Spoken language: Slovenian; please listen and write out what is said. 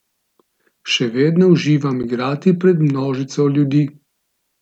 Še vedno uživam igrati pred množico ljudi.